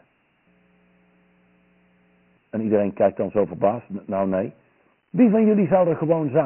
En iedereen kijkt dan zo verbaasd. Nou nee. Wie van jullie zou er gewoon